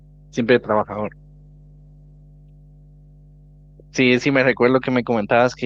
Siempre trabajador. Sí, sí, me recuerdo que me comentabas